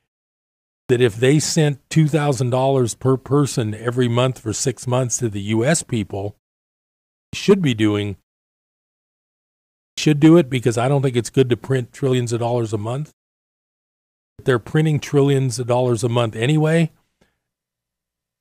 that if they sent $2,000 per person every month for six months to the U.S. people, should be doing, should do it because I don't think it's good to print trillions of dollars a month, that they're printing trillions of dollars a month anyway,